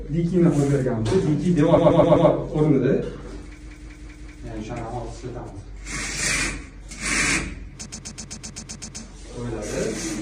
dikini qo'yib berganmiz diki devor o'rnida o'shanaqa ishlatamiz qo'yiladi